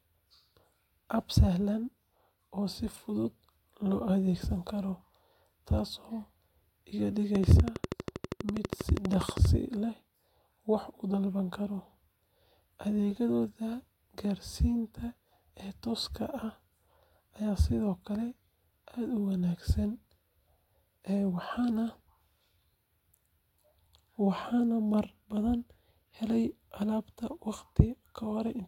app sahlan oo si fudud loo adeegsan karo, taasoo iga dhigeysa mid si dhakhso leh wax u dalbada. Adeeggooda gaarsiinta ee tooska ah ayaa sidoo kale aad u wanaagsan, waxaana marar badan helay alaabtayda waqti ka horreeya